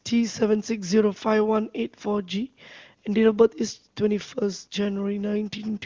T seven six zero five one eight four G and date of birth is twenty first January nineteen